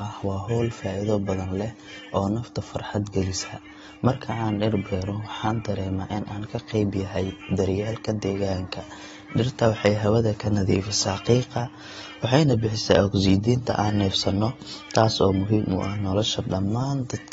ah waa hawl faa’iido badan leh oo nafta farxad gelisa. Marka aan dhir beero, waxaan dareemaa in aan qayb ka yahay daryeelka deegaanka. Dhirta waxay hawada ka nadiifisaa qiiqa, waxayna bixisaa oksijiinta aan neefsano, taas oo muhiim u ah nolosha dhammaan dadka